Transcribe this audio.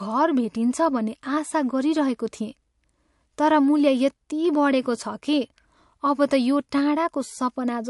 घर भेटिन्छ भन्ने आशा गरिरहेको थिएँ, तर मूल्य यति बढेको छ कि अब त यो टाढाको सपना